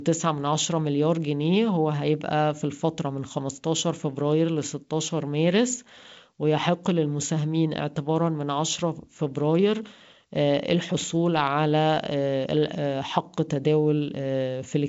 من عشرة مليار جنيه هو هيبقى في الفترة من 15 فبراير ل 16 مارس ويحق للمساهمين اعتبارا من 10 فبراير آه، الحصول على آه، آه، حق تداول في